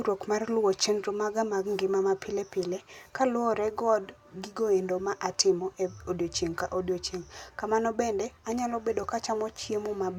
jiwruok mar luwo chenro maga mag ngima mapile pile kaluwore kog gigo endo matimo e odiechieng' ka odiechieng'.Kamano bende anyalo bedo ka achamo chiemo